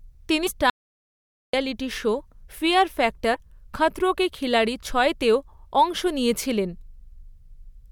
তিনি stunt reality show fear factor Khatron Ke Khiladi ছয়তেও অংশ নিয়েছিলেন।